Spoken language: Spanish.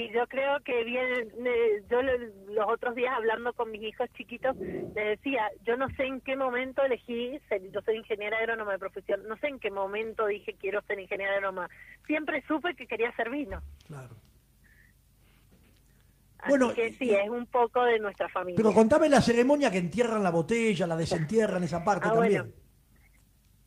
yo creo que bien, eh, yo los otros días hablando con mis hijos chiquitos, les decía, yo no sé en qué momento elegí, ser, yo soy ingeniera agrónoma de profesión, no sé en qué momento dije quiero ser ingeniera agrónoma, siempre supe que quería ser vino. Claro que sí, es un poco de nuestra familia. Pero contame la ceremonia que entierran la botella, la desentierran, esa parte ah, también.